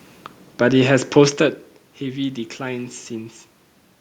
but it has posted heavy declines since